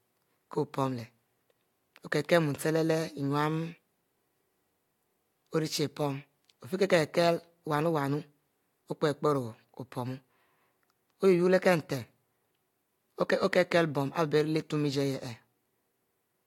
okie-kic mua vhilele ori chie pon leh ofie kiele kiele yunnu opom-pom leh oyurro leh kie nten okiele bom ari bic ric leh ijie yeh